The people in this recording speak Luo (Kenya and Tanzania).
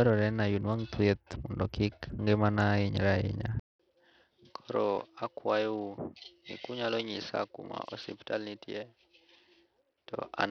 dwarore ni anwang' thieth mondo kik ngimana hinyre ahinya. Koro akwayou ni kunyalo nyisa kuma osuptal nitie to an